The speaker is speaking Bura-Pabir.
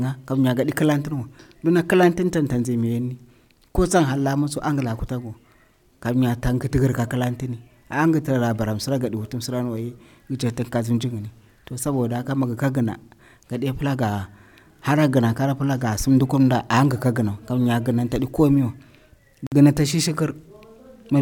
kamya gadi kilantiniwa mdina kilantini tanta nzi miyanni ko tsan halla miri tsu an gila kuta giwa kamya tankiti yir ka kilantini angi trara bara msira gadi wuti msiranwaye gijaktin Kansi mji yini saboda haka mi gika gina gaɗepila ga hara gina Kara pila ga sim dukur mda angi gika ginawa kamya ginan tadikomiwa, gina ta shishikir